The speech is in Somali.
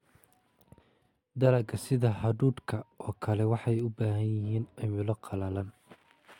Dalagga sida hadhuudhka oo kale waxay u baahan yihiin cimilo qallalan.